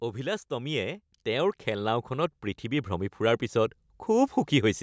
অভিলাষ টমীয়ে তেওঁৰ খেলনাওখনত পৃথিৱী ভ্ৰমি ফুৰাৰ পিছত খুব সুখী